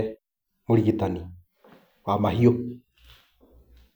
mũrigitani wa mahiũ.